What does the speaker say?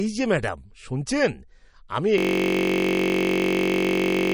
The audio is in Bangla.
এই যে ম্যাডাম শুনছেন, আমি